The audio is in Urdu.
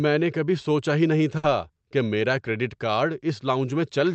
میں نے کبھی سوچا ہی نہیں تھا کہ میرا کریڈٹ کارڈ اس لاؤنج میں چل